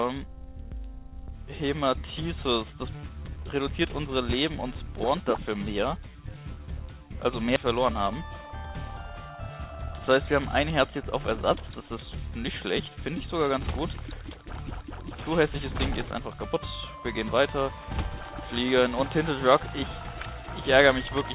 ähm, Hämatitis, das reduziert unsere Leben und spawnt dafür mehr. Also mehr, verloren haben. Das heißt, wir haben ein Herz jetzt auf Ersatz, das ist nicht schlecht, finde ich sogar ganz gut du hässliches Ding gehst einfach kaputt. Wir gehen weiter. Fliegen und Tinted Rock. Ich, ich ärgere mich wirklich,